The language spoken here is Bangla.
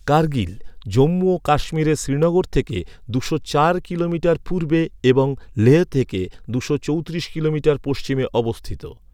কার্গিল, জম্মু ও কাশ্মীরের শ্রীনগর থেকে দুশো চার কিলোমিটার পূর্বে এবং লেহ থেকে দুশো চৌত্রিশ কিলোমিটার পশ্চিমে অবস্থিত।